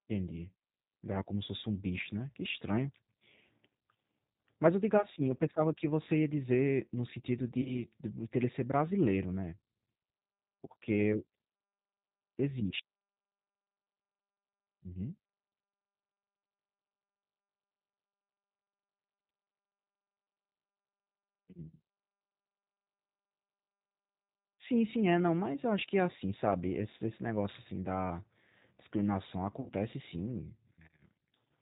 entendi. Já como se fosse um bicho, né? Que estranho. Mas eu digo assim, eu pensava que você ia dizer no sentido de de dele ser brasileiro, né, porque existe. Uhum, uhum. Sim, sim, é, não, mas eu acho que é assim, sabe, esse esse negócio, assim, da discriminação acontece sim, em